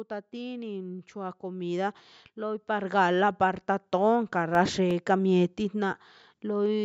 ta tinin c̱hoa comida lar pa gala lar kato onkan ka lle mieti loi